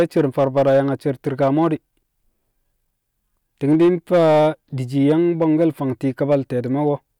sher farfada yang a sher ti̱rkamo̱ di̱, ti̱ng di̱ mfaa di̱ shii yang bwangke̱l fang ti̱i̱ kabal te̱ti̱mẹ ko̱.